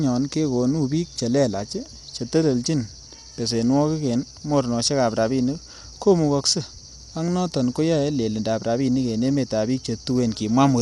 kekonu bik che lelach chetelelchin besenwogik en mornosiekab rabinik komugokse, ak noton koyoe lelindab rabinik en emetab bik che tuen,'' kimwa